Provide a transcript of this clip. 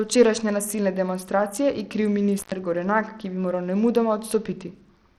včerajšnje nasilne demonstracije je kriv minister Gorenak, ki bi moral nemudoma odstopiti.